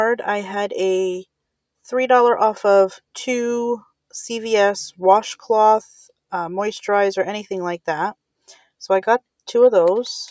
I had a $3 off of two CVS washcloth, uh, moisturizer, anything like that. So I got two of those.